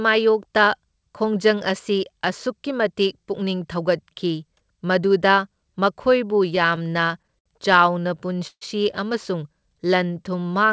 ꯃꯥꯢꯌꯣꯛꯇ ꯈꯣꯡꯖꯪ ꯑꯁꯤ ꯑꯁꯨꯛꯀꯤ ꯃꯇꯤꯛ ꯄꯨꯛꯅꯤꯡ ꯊꯧꯒꯠꯈꯤ, ꯃꯗꯨꯗ ꯃꯈꯣꯏꯕꯨ ꯌꯥꯝꯅ ꯆꯥꯎꯅ ꯄꯨꯟꯁꯤ ꯑꯃꯁꯨꯡ ꯂꯟ ꯊꯨꯝ